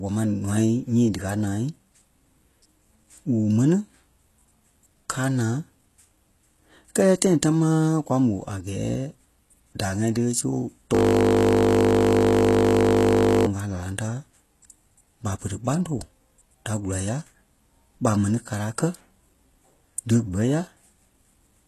kpaa máŋ nûa nyii díkaa naa woo-mɛni kaa naa kɛɛ tãi támaa kwa mó a gɛɛ daa-ŋai ti su tɔ̂ŋ kaa lalaŋ-ta ɓa pere kpaaŋ tòo da kula ya, ɓa mɛni kala kɛ̀ dí kpɛ́ ya